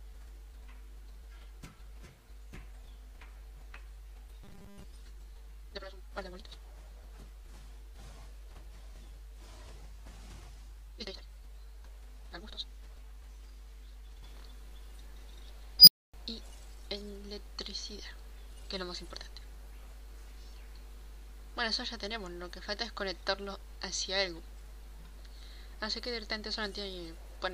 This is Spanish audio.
Y Y electricidad, que es lo más importante. Bueno, eso ya tenemos, lo que falta es conectarlo hacia algo. Así que directamente tiene... Bueno,